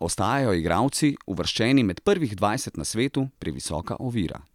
ostajajo igralci, uvrščeni med prvih dvajset na svetu, previsoka ovira.